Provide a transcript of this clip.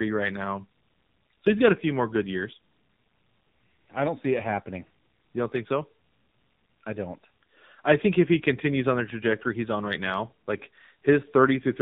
right now so he's got a few more good years i don't see it happening you don't think so i don't i think if he continues on the trajectory he's on right now like his 30 through